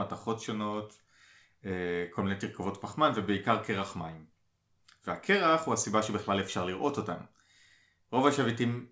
מתכות שונות, אה, כל מיני תרכובות פחמן ובעיקר קרח מים. והקרח הוא הסיבה שבכלל אפשר לראות אותם. רוב השביטים